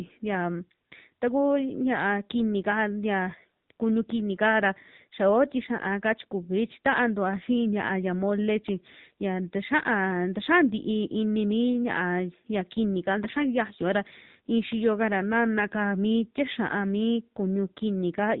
yan taku ña'a kuni'ka, ya kuñu kini'ka ra ya oo tixia'aka chi kuvi chitaantua xi'i ña'a ya mocle chi, ya taxiaa taxia ntii ini mi ñaa ya kunika, taxia yiayua ra i'i xiyoka ra nana'ka i'i tie xia'a mi kuñu kinika